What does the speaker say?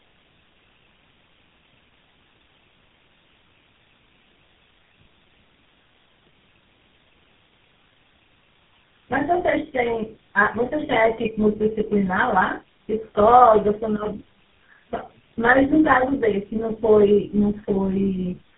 Mas vocês têm a, vocês têm a equipe multidisciplinar lá, psicóloga, fono... mas no caso desse não foi não foi